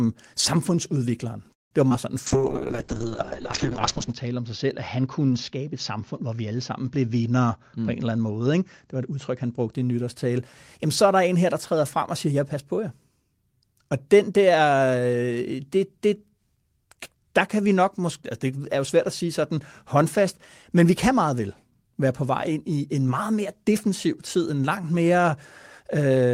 samfundsudvikleren, det var meget sådan få, øh, hvad det hedder, Lars Løkke Rasmussen talte om sig selv, at han kunne skabe et samfund, hvor vi alle sammen blev vinder mm. på en eller anden måde. Ikke? Det var et udtryk, han brugte i en nytårstale. Jamen så er der en her, der træder frem og siger, ja, pas på jer. Og den der, øh, det, det, der kan vi nok måske, altså det er jo svært at sige sådan håndfast, men vi kan meget vel være på vej ind i en meget mere defensiv tid, en langt mere øh,